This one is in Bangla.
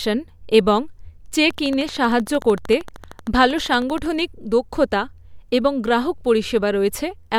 এবং চেক ইনে সাহায্য করতে ভাল সাংগঠনিক দক্ষতা এবং গ্রাহক পরিষেবা রয়েছে